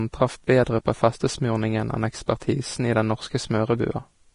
traff bedre på festesmurningen enn ekspertisen i den norske smørebua.